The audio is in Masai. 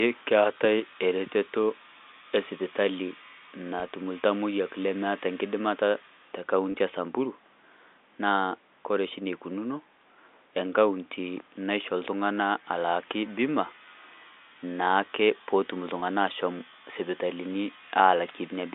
keetai ereteto e sipitali natum iltamoyiak leemeta nkidimata te kauntii e samburu, naa kore shi neikununo ekaunti naishoo iltung'ana alaaki bima naake poo otum iltung'ana ashom sipitalini alaike enya